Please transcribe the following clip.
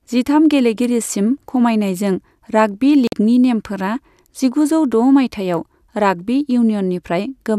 जिथाम गेलेगिरिसिम खमायनायजों राग्बि लिगनि नेमफोरा जिगुजौ द' मायथाइयाव राग्बी इउनियननिफ्राय